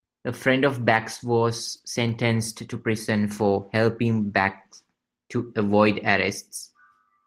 A friend of Bach's was sentenced to prison for helping Bach to avoid arrest.